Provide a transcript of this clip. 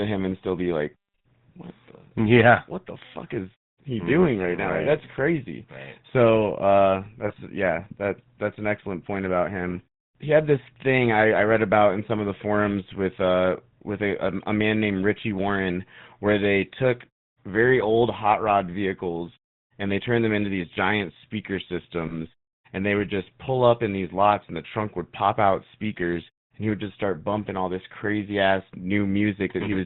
to him and still be like, what the? Yeah. What the fuck is he mm-hmm. doing right now? Right. Like, that's crazy. Right. So uh, that's, yeah, that that's an excellent point about him. He had this thing I, I read about in some of the forums with, uh, with a, a, um, a man named Richie Warren, where they took very old hot rod vehicles and they turned them into these giant speaker systems and they would just pull up in these lots and the trunk would pop out speakers and he would just start bumping all this crazy ass new music that he mm-hmm. was